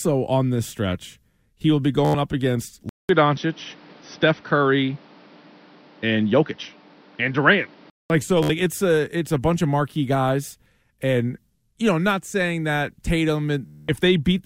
on this stretch, he will be going up against Luka Doncic, Steph Curry, and Jokic and Durant. Like so, like it's a it's a bunch of marquee guys, and you know, not saying that Tatum if they beat